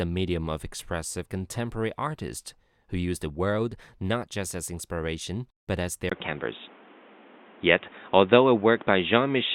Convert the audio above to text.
the medium of expressive contemporary artists who use the world not just as inspiration, but as their canvas. Yet, although a work by Jean-Michel